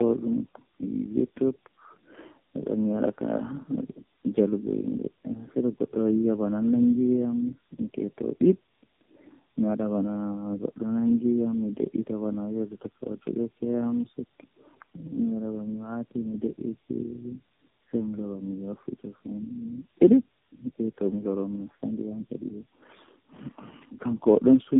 o de'ita ɗo himɓe duɓɓe ɗon waɗa Wala ko heɓataɓe kamɓe waɗoɓe ngamman kamkofu o wallina hakkiilo mako Wala ko heɓata mo to Allah jaɓi yerdi